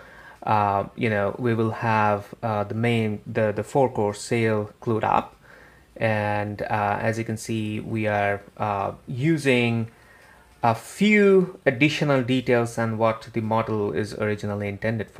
uh, you know we will have uh, the main the the fore course sail glued up, and uh, as you can see we are uh, using a few additional details than what the model is originally intended